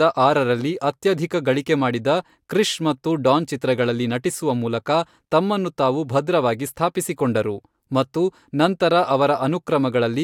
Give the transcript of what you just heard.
ಆರರಲ್ಲಿ ಅತ್ಯಧಿಕ ಗಳಿಕೆ ಮಾಡಿದ ಕೃಿಷ್ ಮತ್ತು ಡಾನ್ ಚಿತ್ರಗಳಲ್ಲಿ ನಟಿಸುವ ಮೂಲಕ ತಮ್ಮನ್ನು ತಾವು ಭದ್ರವಾಗಿ ಸ್ಥಾಪಿಸಿಕೊಂಡರು, ಮತ್ತು ನಂತರ ಅವರ ಅನುಕ್ರಮಗಳಲ್ಲಿ